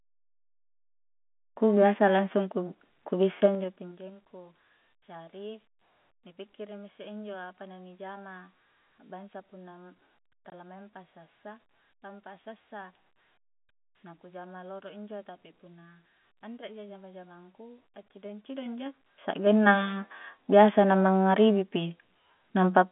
punna maing mi nganre burukneng ku biasa langsung ku bissa injo pinjeng ku jari ni pikkiri mi isse injo apa na ni jama, a'bangsa punna tala maing pa sassa lampa a sassa, na ku jama loro injo mingka punna anre ja jama-jamangku a'cidong-cidong ja, sa'genna biasa na mangngaribi pi nampa